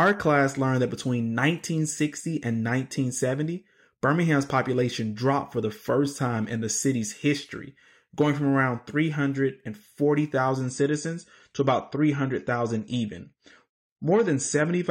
Our class learned that between 1960 and 1970, Birmingham's population dropped for the first time in the city's history, going from around 340,000 citizens to about 300,000 even. More than 75%